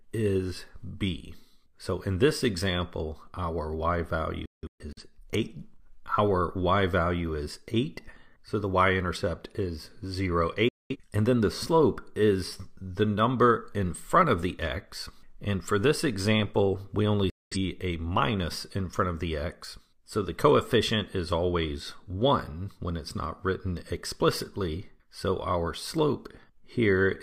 is b. So in this example, our y value is 8. Our y value is 8, so the y-intercept is 0, 8. And then the slope is the number in front of the x. And for this example, we only see a minus in front of the x. So the coefficient is always 1 when it's not written explicitly. So our slope here